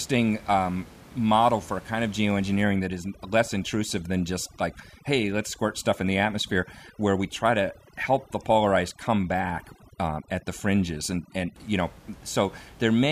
interesting um, model for a kind of geoengineering that is less intrusive than just like hey let's squirt stuff in the atmosphere where we try to help the polar ice come back um, at the fringes and and you know so there may